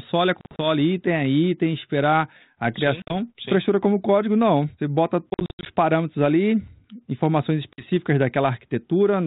console a console, item a item, esperar a criação. Sim, como código, não. Você bota todos os seus parâmetros ali, informações específicas daquela arquitetura,